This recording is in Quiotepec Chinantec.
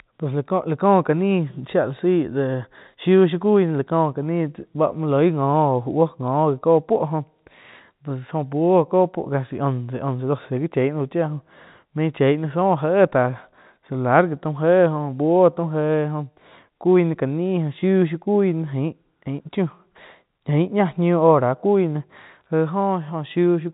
Pues la có, la có ka ni cuih náh shía la saih de shiu, shiu cui na la có ká ni báh muo loih ngo oh fu buoh ngo já có puoh jóh pues joh buoh có puoh casi once, doce gi chie ná fu chía main che náh zóh jé táh celular gi taum, jé oh buoh taun jéh oh cui náh cá nih shiu, shiuh cui náh ain-ain chiu ña, ñiu hora cui náh aih jóh óh shiuh shiu